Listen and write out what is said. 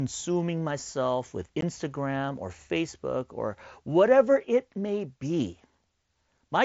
consuming myself with Instagram or Facebook or whatever it may be. My